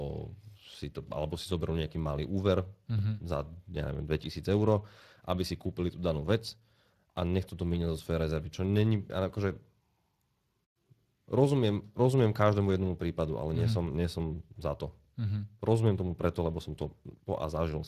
si to, alebo si zoberú nejaký malý úver mm-hmm. za, ja neviem, 2000 eur, aby si kúpili tú danú vec a nechcú to miniať zo svojej rezervy, čo není, akože rozumiem, rozumiem každému jednomu prípadu, ale mm-hmm. nie, mhm. som, nie som za to. Mm-hmm. Rozumiem tomu preto, lebo som to po a zažil